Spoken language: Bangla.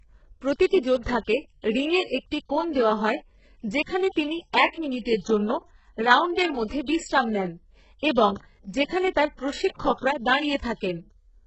প্রতিটি যোদ্ধাকে রিংয়ের একটি কোণ দেওয়া হয় যেখানে তিনি এক মিনিটের জন্য রাউন্ডের মধ্যে বিশ্রাম নেন এবং যেখানে তার প্রশিক্ষকরা দাঁড়িয়ে থাকেন।